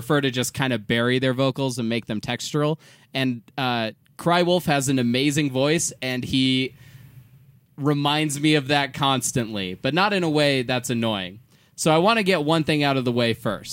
prefer to just kind of bury their vocals and make them textural. And uh, Cry Wolf has an amazing voice, and he reminds me of that constantly, but not in a way that's annoying. So I want to get one thing out of the way first.